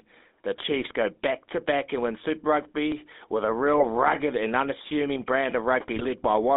The Chiefs go back to back and win Super Rugby with a real rugged and unassuming brand of rugby led by